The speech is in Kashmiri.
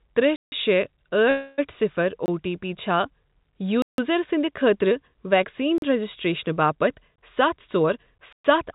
ترےٚ شےٚ ٲٹھ صِفر او ٹی پی چھا یوزر سٕنٛدۍ خٲطرٕ ویکسین رجسٹریشن باپتھ ستھ ژور ستھ اکھ